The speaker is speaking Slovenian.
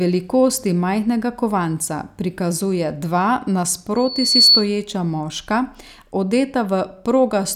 velikosti majhnega kovanca, prikazuje dva nasproti si stoječa moška, odeta v progasto